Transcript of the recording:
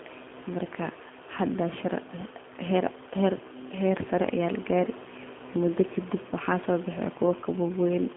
, hada her sare aayaa lagare ,